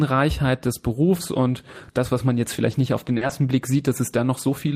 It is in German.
Facettenreichheit des Berufs und das, was man jetzt vielleicht nicht auf den ersten Blick sieht, dass es da noch so viele